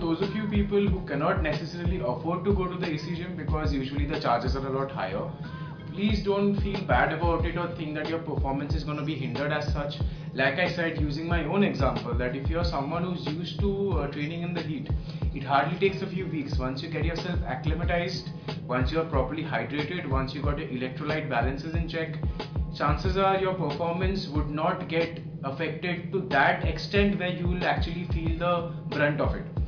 those of you people who cannot necessarily afford to go to the ac gym because usually the charges are a lot higher please don't feel bad about it or think that your performance is going to be hindered as such like i said using my own example that if you're someone who's used to uh, training in the heat it hardly takes a few weeks once you get yourself acclimatized once you are properly hydrated, once you got your electrolyte balances in check, chances are your performance would not get affected to that extent where you will actually feel the brunt of it.